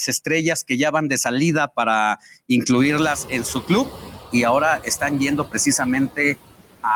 estrellas que ya van de salida para incluirlas en su club y ahora están yendo precisamente